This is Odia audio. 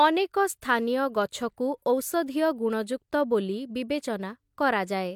ଅନେକ ସ୍ଥାନୀୟ ଗଛକୁ ଔଷଧୀୟ ଗୁଣଯୁକ୍ତ ବୋଲି ବିବେଚନା କରାଯାଏ ।